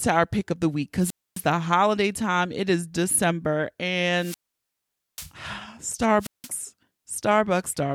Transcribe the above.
our pick of the week because the holiday time. It is December and Starbucks Starbucks,